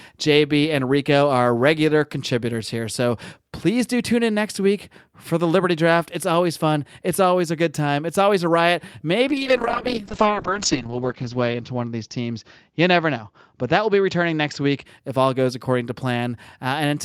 JB, and Rico are regular contributors here. So please do tune in next week for the Liberty Draft. It's always fun, it's always a good time, it's always a riot. Maybe even Robbie the Fire Bernstein will work his way into one of these teams. You never know. But that will be returning next week if all goes according to plan. Uh, and until